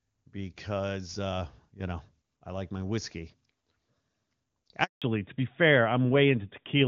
because, uh, you know, I like my whiskey. Actually, to be fair, I'm way into tequila